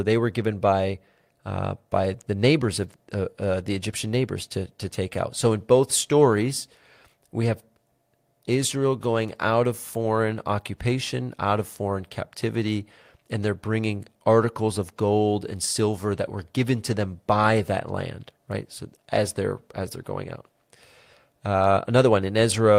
they were given by uh, by the neighbors of uh, uh, the Egyptian neighbors to, to take out. So in both stories, we have Israel going out of foreign occupation, out of foreign captivity, and they're bringing articles of gold and silver that were given to them by that land, right? So as they're as they're going out. Uh, another one in Ezra